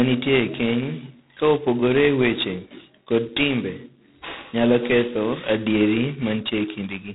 nitie ekeny ka opogore e weche kod timbe nyalo ketho adieri mantie e kindgi.